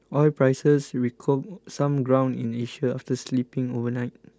oil prices recouped some ground in Asia after slipping overnight